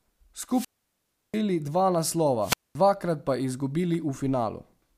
osvojili dva naslova, dvakrat pa izgubili v finalu.